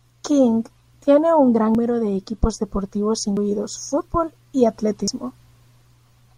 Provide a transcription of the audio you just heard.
King tiene un gran número de equipos deportivos incluidos fútbol y atletismo.